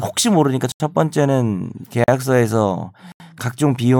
음. 혹시 모르니까 첫 번째는 계약서에서 각종